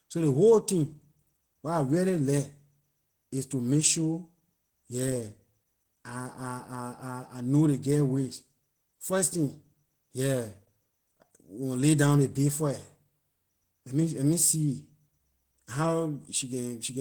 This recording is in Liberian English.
So ley whole tin wer I really like is to make sure yeah i- i- I know ley girl ways first tin yeah we mon ley down on ley bed first let me see how she can